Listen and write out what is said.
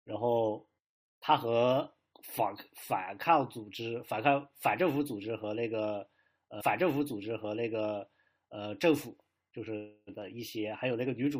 然后他和反反抗组织、反抗反政府组织和那个呃政府就是的一些，还有那个女主